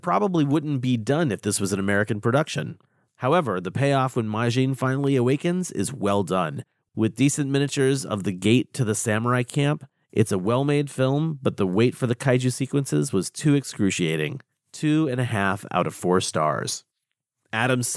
probably wouldn't be done if this was an American production. However, the payoff when Majin finally awakens is well done. With decent miniatures of the gate to the samurai camp, it's a well made film, but the wait for the kaiju sequences was too excruciating. Two and a half out of four stars. Adam